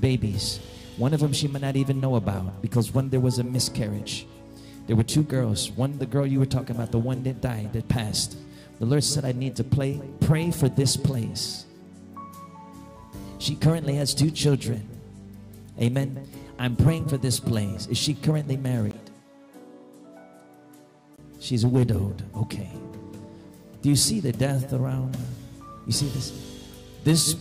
babies. One of them she might not even know about because when there was a miscarriage. There were two girls. One, the girl you were talking about, the one that died, that passed. The Lord said, I need to play, pray for this place. She currently has two children. Amen. I'm praying for this place. Is she currently married? She's widowed. Okay. Do you see the death around? You see this? This